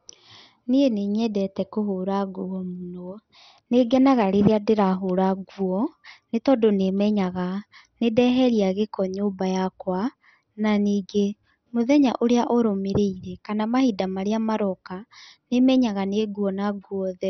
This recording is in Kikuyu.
Niĩ nĩ nyendete kũhũra nguo mũno, nĩngenaga rĩrĩa ndĩrahũra nguo nĩ tondũ nĩ menyaga nĩ ndeheria gĩko nyũmba yakwa na ningĩ, mũthenya ũrĩa ũrũmĩrĩirĩ kana mahinda marĩa maroka nĩ menyaga nĩ nguona nguo